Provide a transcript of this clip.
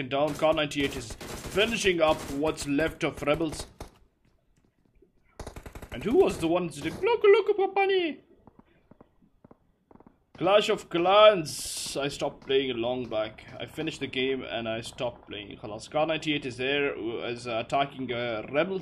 down. Car 98 is finishing up what's left of Rebels. And who was the ones that Loco, loco, papani? Clash of Clans. I stopped playing a long back. I finished the game and I stopped playing. Khalas. Car 98 is there, is attacking uh, Rebels.